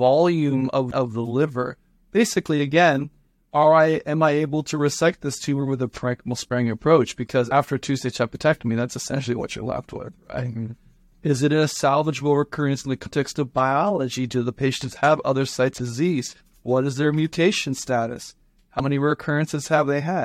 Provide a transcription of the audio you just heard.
volume of of the liver? Basically, again, are I am I able to resect this tumor with a parenchymal sparing approach? Because after a two-stage hepatectomy, that's essentially what you're left with, right? Mm-hmm. Is it a salvageable recurrence in the context of biology? Do the patients have other sites disease? What is their mutation status? How many recurrences have they had?